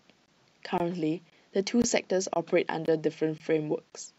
currently the two sectors operate under different frameworks